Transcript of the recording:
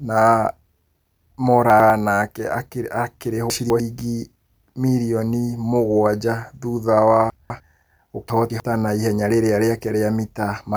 Na Moraa nake akĩrĩhwo ciringi mirioni mũgwanja thutha wa gũkĩhotana ihenya rĩrĩa rĩake rĩa mita